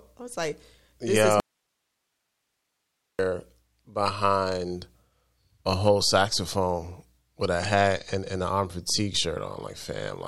I was like, "This Yo, here behind a whole saxophone with a hat and, and an arm fatigue shirt on, like fam,